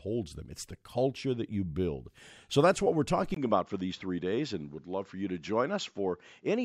holds them. It's the culture that you build. So that's what we're talking about for these three days, and would love for you to join us for any